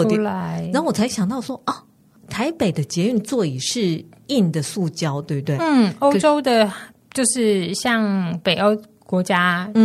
底来，然后我才想到说啊，台北的捷运座椅是硬的塑胶，对不对？嗯，欧洲的，就是像北欧国家，嗯，